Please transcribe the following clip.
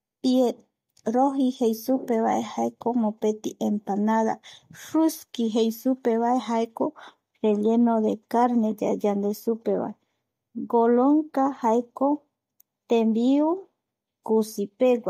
roji jei superetavae jaeko mopeti empanada ruski jei supevae jaeko, relleno de carneyae yande supeva, colunca jaeko tembiu kusipegua